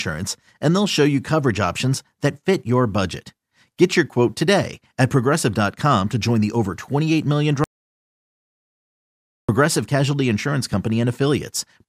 insurance, and they'll show you coverage options that fit your budget. Get your quote today at progressive.com to join the over 28 million Progressive Casualty Insurance Company and Affiliates.